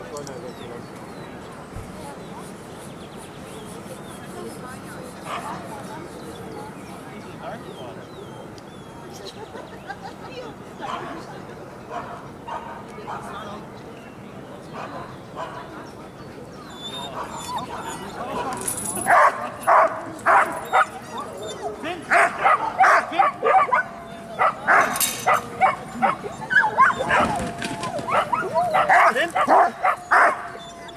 Thank you. Kom in.